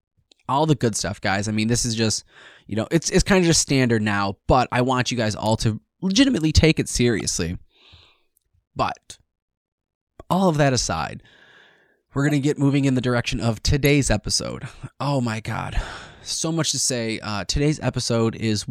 all the good stuff, guys. I mean, this is just you know, it's it's kind of just standard now, but I want you guys all to legitimately take it seriously. But all of that aside, we're going to get moving in the direction of today's episode. Oh my God. So much to say. Uh, today's episode is